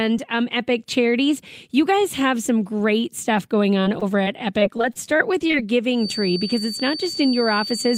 um, Epic Charities. You guys have some great stuff going on over at Epic. Let's start with your giving tree because it's not just in your offices, but you've